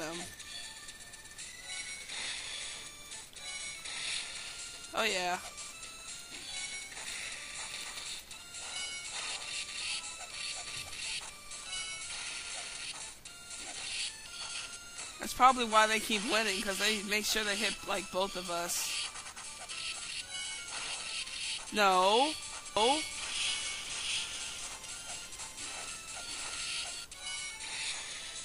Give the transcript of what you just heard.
them. Oh yeah. That's probably why they keep winning, because they make sure they hit, like, both of us. No.